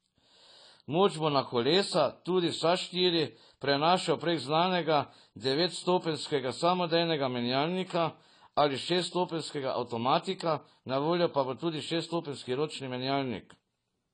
Moč bo na kolesa, tudi vsa štiri, prenašal prek znanega devetstopenjskega samodejnega menjalnika ali šeststopenjskega avtomatika, na voljo pa bo tudi šeststopenjski ročni menjalnik.